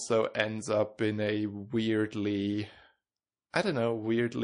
ends up in a weirdly, I don't know,